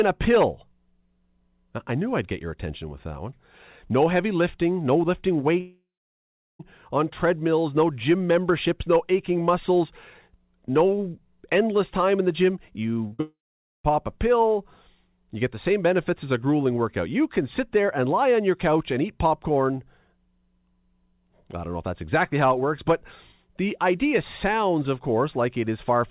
a pill. I knew I'd get your attention with that one. No heavy lifting, no lifting weights, on treadmills, no gym memberships, no aching muscles, no endless time in the gym. You go pop a pill, you get the same benefits as a grueling workout. You can sit there and lie on your couch and eat popcorn I don't know if that's exactly how it works, but the idea sounds, of course, like it is far